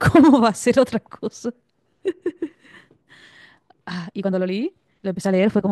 ¿cómo va a ser otra cosa? Ah, y cuando lo leí, lo empecé a leer, fue como